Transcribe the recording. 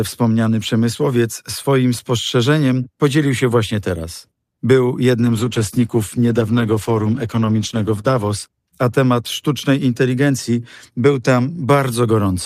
wspomniany przemysłowiec swoim spostrzeżeniem podzielił się właśnie teraz. Był jednym z uczestników niedawnego forum ekonomicznego w Davos, a temat sztucznej inteligencji był tam bardzo gorący.